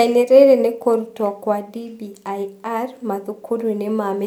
rĩrĩ nĩ kũrutwo kwa DBIR mathukuru-inĩ ma